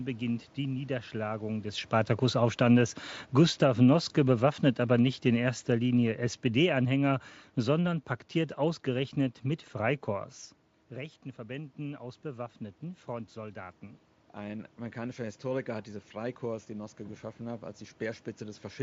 beginnt die Niederschlagung des Spartakusaufstandes. Gustav Noske bewaffnet aber nicht in erster Linie SPD-Anhänger, sondern paktiert ausgerechnet mit Freikorps, rechten Verbänden aus bewaffneten Frontsoldaten. Ein amerikanischer Historiker hat diese Freikorps, die Noske geschaffen hat, als die Speerspitze des